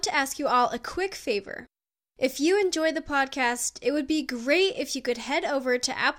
to ask you all a quick favor. If you enjoy the podcast, it would be great if you could head over to Apple